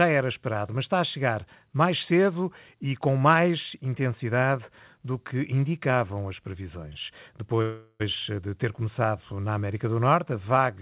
era esperado, mas está a chegar mais cedo e com mais intensidade do que indicavam as previsões. Depois de ter começado na América do Norte, a vaga de calor